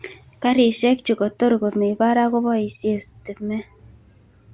Karisiek chu kotorkomii parak koboisie stimet.